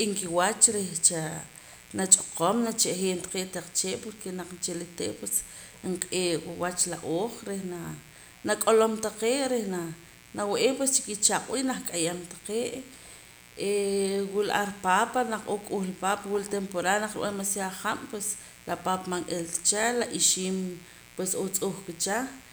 kiwach reh cha nach'oqom nacha'jeem taqee' taq chee' porque naq nchila teew pues nq'ee'wa wach la ooj reh naa nak'olom taqee' reh naa nawe'eem pues chi kichaq'wa y nah k'ayam taqee' eeh wila ar paapa naq oo k'uhla paapa wula temporada naq rib'an demaciado hab' pues la paapa man n'ilata cha la ixiim pues n'oo tz'uh kacha